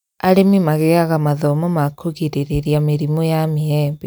Arĩmi magĩaga mathomo ma kũgirĩrĩria mĩrimũ ya mĩembe